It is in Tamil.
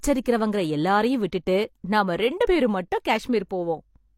நச்சரிக்கறவங்க எல்லாரையும் விட்டுட்டு நாம ரெண்டு பேரு மட்டும் காஷ்மீர் போவோம்.